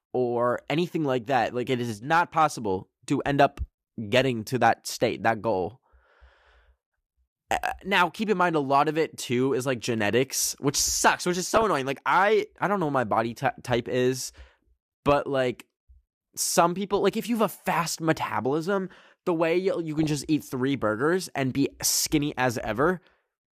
or anything like that, like it is not possible to end up getting to that state, that goal now keep in mind a lot of it too is like genetics which sucks which is so annoying like i i don't know what my body t- type is but like some people like if you have a fast metabolism the way you, you can just eat three burgers and be skinny as ever